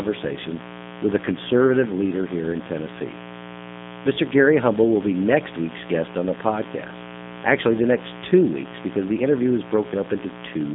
conversation with a conservative leader here in Tennessee. Mr. Gary Humble will be next week's guest on the podcast. Actually, the next two weeks, because the interview is broken up into two